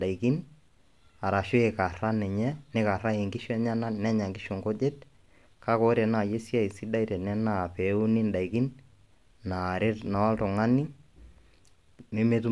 nadikin arashu ikara ninye, nikaraki nkishu enyenak nenya nkishu nkujit, kake ore nai esiai sidai tene naa pee euni ndaikin naaret naa oltung'ani nemitum